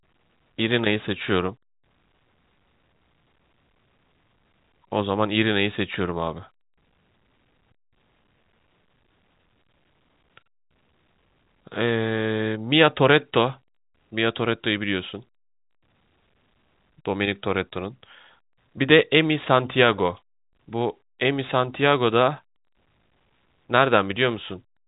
Irina'yı seçiyorum. O zaman Irina'yı seçiyorum abi. Ee, Mia Toretto. Mia Toretto'yu biliyorsun. Dominic Toretto'nun. Bir de Amy Santiago. Bu Amy Santiago da nereden biliyor musun?